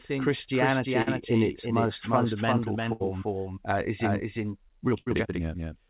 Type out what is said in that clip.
think Christianity in its most fundamental form uh, is in real jeopardy. Yeah. I want to come